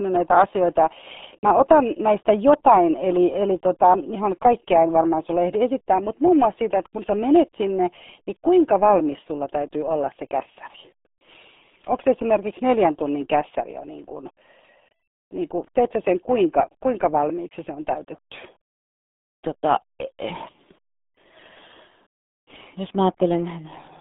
näitä asioita. Mä otan näistä jotain, eli, eli tota, ihan kaikkea en varmaan sulle ehdi esittää, mutta muun muassa siitä, että kun sä menet sinne, niin kuinka valmis sulla täytyy olla se kässäri? Onko esimerkiksi neljän tunnin kässäri jo niin kuin, niin kuin, teet sä sen kuinka, kuinka valmiiksi se on täytetty? Tota, eh, jos mä ajattelen